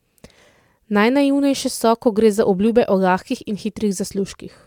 Najnaivnejše so, ko gre za obljube o lahkih in hitrih zaslužkih.